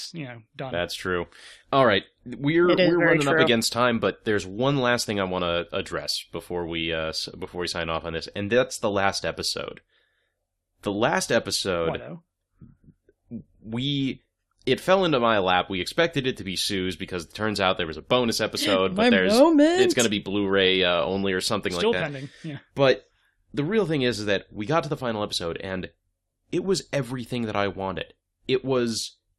you know done that's true all right we're we're running true. up against time but there's one last thing i want to address before we uh before we sign off on this and that's the last episode the last episode, we it fell into my lap. We expected it to be Sue's because it turns out there was a bonus episode, but my there's moment. it's going to be Blu-ray uh, only or something Still like that. pending. Yeah. But the real thing is, is that we got to the final episode and it was everything that I wanted. It was